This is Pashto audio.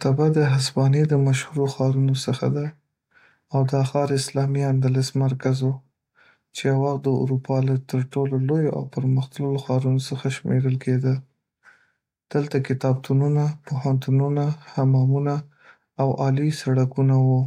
قرطبه د هسپانیي د مشهورو ښارونو څخه ده او دا ښار د اسلامي اندلس مرکز و، چې یو وخت د اروپا له تر ټولو لویو او پرمختللو ښارونو څخه شمېرل کېده دلته کتابتونونه، پوهنتونونه، حمامونه، او عالي سړکونه وو،